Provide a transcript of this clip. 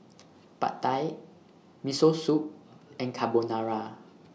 Pad Thai Miso Soup and Carbonara